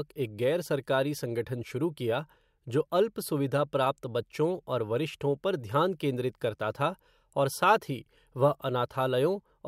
एक गैर सरकारी संगठन शुरू किया, जो अल्प सुविधा प्राप्त बच्चों और वरिष्ठों पर ध्यान केंद्रित था, और साथ ही वह अनाथालयों